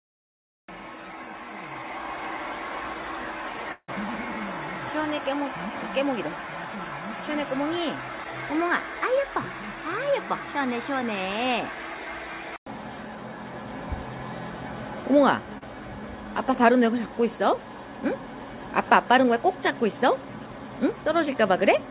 시원해 깨몽 깨몽이래 시원해 깨몽이 어몽아 아 예뻐 아 예뻐 시원해 시원해 어몽아 아빠 발은 왜 잡고 있어? 아빠 아빠른 거야 꼭 잡고 있어? 응? 떨어질까 봐 그래?